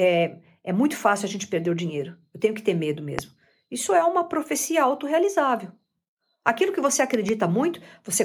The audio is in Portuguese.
é, é muito fácil a gente perder o dinheiro. Eu tenho que ter medo mesmo. Isso é uma profecia autorrealizável. Aquilo que você acredita muito, você